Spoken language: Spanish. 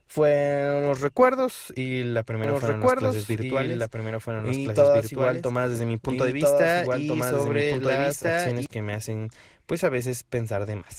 Fueron los recuerdos y la primera fueron las clases virtuales y todas igual tomadas desde mi punto de vista y sobre las acciones que me hacen pues a veces pensar de